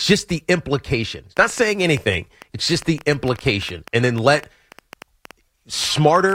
just the implication. It's not saying anything. It's just the implication. And then let smarter